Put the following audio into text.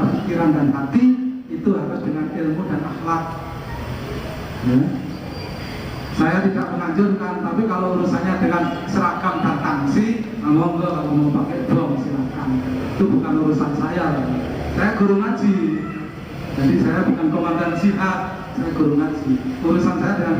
pikiran dan hati, itu harus dengan ilmu dan akhlak. Ya. Saya tidak menganjurkan, tapi kalau urusannya dengan seragam dan tangsi, kalau enggak kalau mau pakai bom silahkan itu bukan urusan saya saya guru ngaji jadi saya bukan komandan jihad saya guru ngaji urusan saya dengan